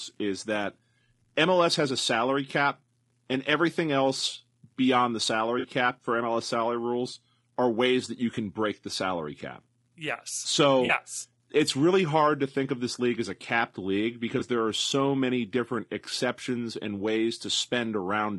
is that MLS has a salary cap, and everything else beyond the salary cap for MLS salary rules are ways that you can break the salary cap. Yes. So yes. It's really hard to think of this league as a capped league because there are so many different exceptions and ways to spend around